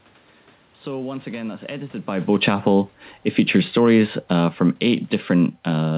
So, once again, that's edited by Bo Chapel. It features stories uh, from eight different, uh,